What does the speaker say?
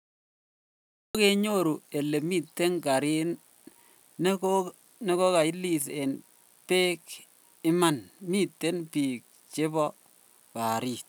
Kogenyoru ele miten gari negoga ilis en peg iman miten pig chepo barit.